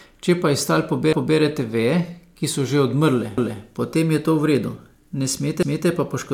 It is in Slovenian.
Če pa iz tal poberete veje, ki so že odmrle, potem je to v redu, ne smete pa